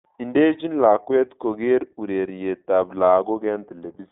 Idechin lakwet kokere ureryet tab lakok en telepision